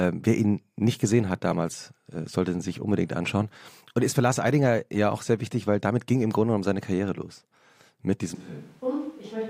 äh, wer ihn nicht gesehen hat damals, äh, sollte ihn sich unbedingt anschauen. Und ist für Lars Eidinger ja auch sehr wichtig, weil damit ging im Grunde genommen seine Karriere los mit diesem Film. Und ich möchte